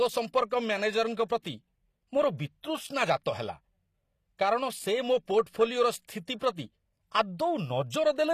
ଲୋକସମ୍ପର୍କ ମ୍ୟାନେଜରଙ୍କ ପ୍ରତି ମୋର ବିତୃଷ୍ଣା ଜାତ ହେଲା, କାରଣ ସେ ମୋ ପୋର୍ଟଫୋଲିଓର ସ୍ଥିତି ପ୍ରତି ଆଦୌ ନଜର ଦେଲେ